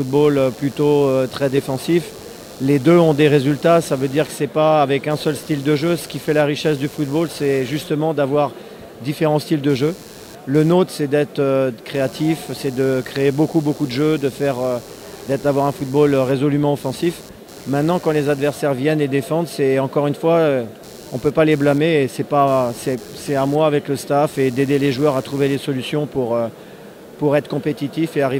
football plutôt très défensif. Les deux ont des résultats. Ça veut dire que ce n'est pas avec un seul style de jeu. Ce qui fait la richesse du football, c'est justement d'avoir différents styles de jeu. Le nôtre, c'est d'être créatif, c'est de créer beaucoup, beaucoup de jeux, de faire d'avoir un football euh, résolument offensif. Maintenant, quand les adversaires viennent et défendent, c'est encore une fois, euh, on ne peut pas les blâmer. Et c'est, pas, c'est, à moi avec le staff et d'aider les joueurs à trouver des solutions pour, euh, pour être compétitifs et arriver